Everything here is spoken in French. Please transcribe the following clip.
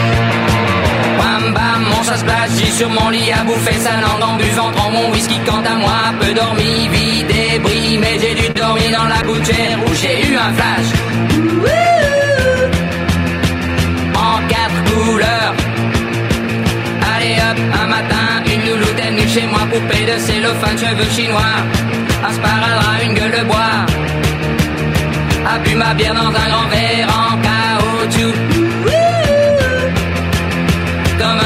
J'ai sur mon lit à bouffer sa langue en buvant mon whisky quant à moi peu dormi vie débris mais j'ai dû dormir dans la gouttière où j'ai eu un flash en quatre couleurs allez hop un matin une louloute est chez moi poupée de cellophane cheveux chinois un sparadrap une gueule de bois a bu ma bière dans un grand verre en